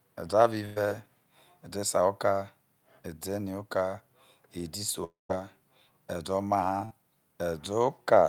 ede avo ive edesa oka edene oka ediso ede omaha edoka